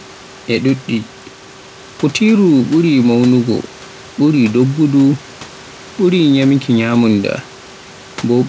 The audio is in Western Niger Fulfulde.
e ɗuɗɗi, kutiru buri mawnugo, ɓuri doggudu, ɓuri ñyamki ñyamunda, bo